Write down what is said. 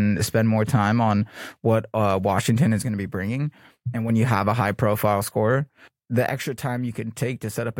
and spend more time on what uh, Washington is going to be bringing. And when you have a high profile scorer, the extra time you can take to set up